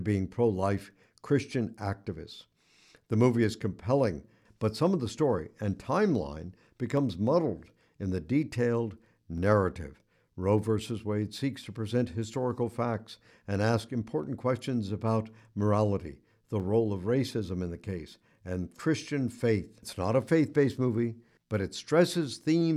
being pro life Christian activists. The movie is compelling, but some of the story and timeline becomes muddled in the detailed narrative. Roe v. Wade seeks to present historical facts and ask important questions about morality, the role of racism in the case, and Christian faith. It's not a faith based movie, but it stresses themes